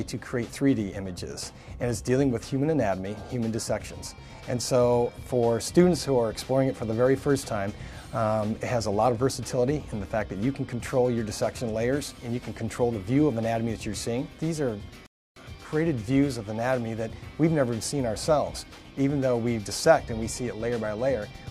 to create 3D images. And it's dealing with human anatomy, human dissections. And so for students who are exploring it for the very first time, um, it has a lot of versatility in the fact that you can control your dissection layers and you can control the view of anatomy that you're seeing. These are created views of anatomy that we've never seen ourselves. Even though we dissect and we see it layer by layer,